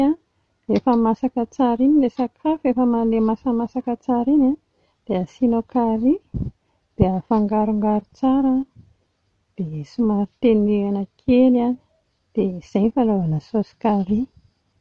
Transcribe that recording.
a, rehefa masaka tsara iny ilay sakafo, efa male- masamasaka tsara iny a dia asianao curry dia afangarongaro tsara dia somary tenehina kely a dia izay no fanaovana saosy curry.